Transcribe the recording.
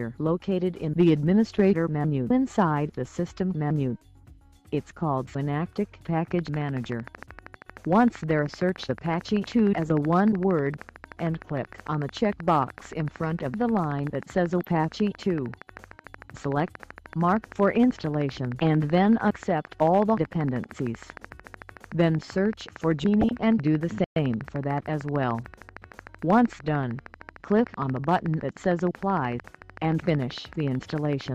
located in the administrator menu inside the system menu. It's called Synaptic Package Manager. Once there search Apache 2 as a one-word and click on the checkbox in front of the line that says Apache 2. Select Mark for installation and then accept all the dependencies. Then search for Geany and do the same for that as well. Once done, click on the button that says Apply and finish the installation.